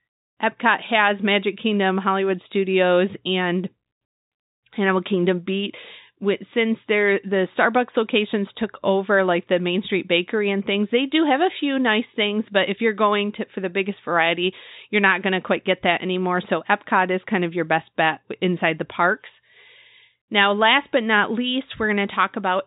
Epcot has Magic Kingdom, Hollywood Studios, and Animal Kingdom Beat. With, since their the Starbucks locations took over like the Main Street Bakery and things, they do have a few nice things, but if you're going to, for the biggest variety, you're not going to quite get that anymore. So Epcot is kind of your best bet inside the parks. Now, last but not least, we're going to talk about